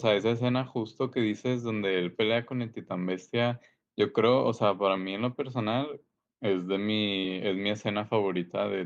sea, esa escena justo que dices donde él pelea con el Titán Bestia, yo creo, o sea, para mí en lo personal es de mi, es mi escena favorita de